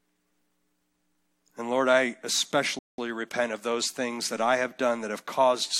And Lord, I especially repent of those things that I have done that have caused